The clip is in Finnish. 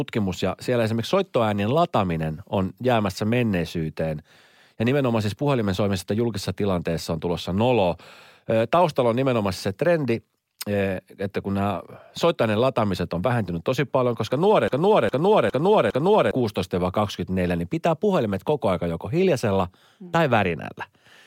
tutkimus ja siellä esimerkiksi soittoäänien lataminen on jäämässä menneisyyteen. Ja nimenomaan siis puhelimen soimisesta julkisessa tilanteessa on tulossa nolo. Taustalla on nimenomaan se trendi, että kun nämä soittajien lataamiset on vähentynyt tosi paljon, koska nuoret 16-24, niin pitää puhelimet koko aika joko hiljaisella tai värinällä.